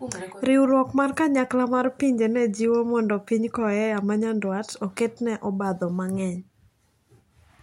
Riwruok mar kanyakla mar pinje nejiwo ni mondo piny Koea manyandwat oketne obadho mang`eny.